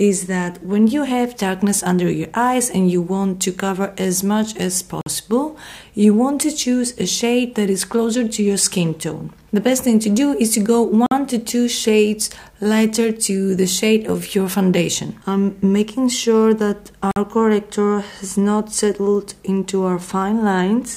is that when you have darkness under your eyes and you want to cover as much as possible, you want to choose a shade that is closer to your skin tone the best thing to do is to go one to two shades lighter to the shade of your foundation. I'm making sure that our corrector has not settled into our fine lines.